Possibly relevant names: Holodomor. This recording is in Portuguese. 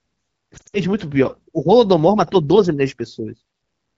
Fez muito pior. O Holodomor matou 12 milhões de pessoas.